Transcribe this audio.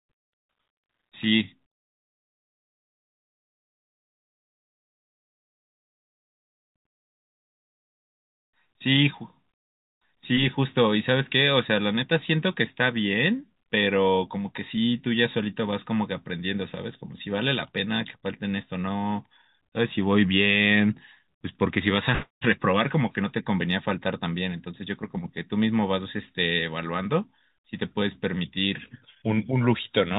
Sí, sí, ju- Sí, justo. ¿Y sabes qué? O sea, la neta siento que está bien, pero como que sí, tú ya solito vas como que aprendiendo, ¿sabes? Como si vale la pena que falten esto, no. ¿Sabes si voy bien? Pues porque si vas a reprobar, como que no te convenía faltar también. Entonces yo creo como que tú mismo vas, este, evaluando si te puedes permitir un, un lujito, ¿no?